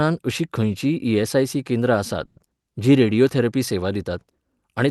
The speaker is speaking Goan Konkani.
अशीं खंयचींय ईएसआयसी केंद्रां आसात, जीं रेडियोथेरपी सेवा दितात? आनी